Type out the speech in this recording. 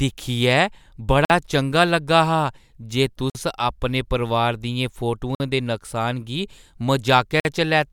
दिक्खियै बड़ा चंगा लग्गा हा जे तुस अपने परोआर दियें फोटुएं दे नुकसान गी मजाकै च लैता